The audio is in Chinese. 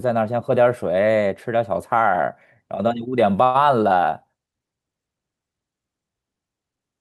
在那儿先喝点水，吃点小菜儿，然后到你五点半了，